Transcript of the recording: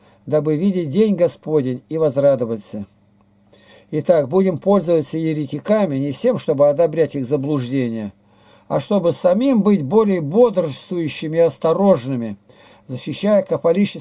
дабы видеть день Господень и возрадоваться. Итак, будем пользоваться еретиками не с тем, чтобы одобрять их заблуждения, а чтобы самим быть более бодрствующими и осторожными, защищая кафолическое